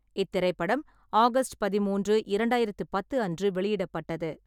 இத்திரைப்படம் ஆகஸ்ட் பதிமூன்று, இரண்டாயிரம் பத்து அன்று வெளியிடப்பட்டது.